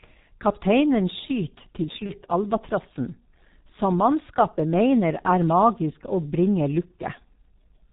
Kapteinen skyt til slutt albatrossen, som mannskapet meiner er magisk og bringer lukke.